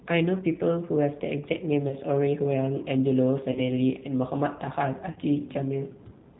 I know People Who Have The exact name as Ore Huiying Angelo Sanelli and Mohamed Taha Haji Jamil